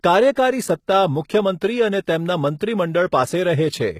કાર્યકારી સત્તા મુખ્યમંત્રી અને તેમના મંત્રીમંડળ પાસે રહે છે.